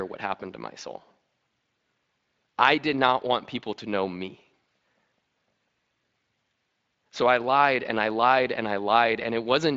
what happened to my soul. I did not want people to know me. So I lied and I lied and I lied. And it wasn't